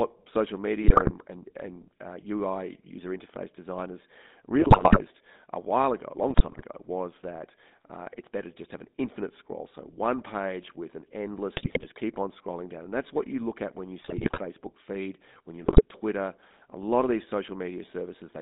what social media and and and uh, UI user interface designers realized a while ago, a long time ago, was that uh, it's better to just have an infinite scroll. So one page with an endless, you can just keep on scrolling down. And that's what you look at when you see your Facebook feed, when you look at Twitter. A lot of these social media services, they